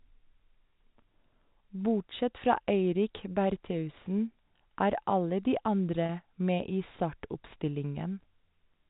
- Bortsett fra Eirik Bertheussen er alle de andre med i startoppstillingen.